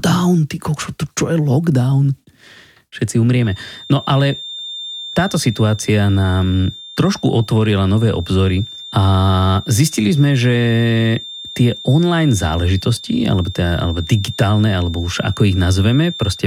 lockdown, ty kokšo, to čo je lockdown? Všetci umrieme. No ale táto situácia nám trošku otvorila nové obzory a zistili sme, že tie online záležitosti, alebo, tá, alebo digitálne, alebo už ako ich nazveme, proste